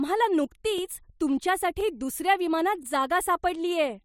आम्हाला नुकतीच तुमच्यासाठी दुसऱ्या विमानात जागा सापडलीये!